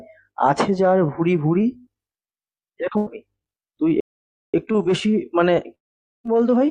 আছে যার ভুরি ভুরি এরকমই তুই একটু বেশি মানে কি বলতো ভাই